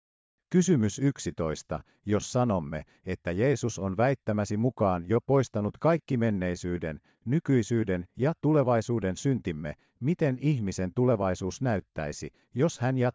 Kysymys 11. Jos sanomme, että Jeesus on väittämäsi mukaan jo poistanut kaikki menneisyyden, nykyisyyden ja tulevaisuuden syntimme, miten ihmisen tulevaisuus näyttäisi, jos hän